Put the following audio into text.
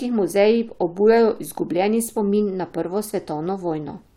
muzejih obujajo izgubljeni spomin na prvo svetovno vojno.